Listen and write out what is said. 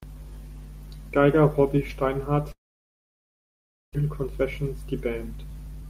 Geiger Robby Steinhardt "Vinyl Confessions" die Band.